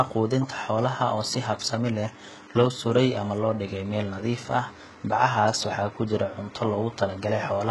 quudinta xoolaha oo si habsami leh loo sudhay ama loo dhigay meel nadiif ah. Bacahaas waxaa ku jira cunto loogu talagalay xoolaha